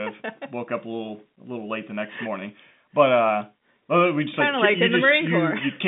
have. Woke up a little, a little late the next morning, but uh, we just Kinda like, like you, just, you, you kick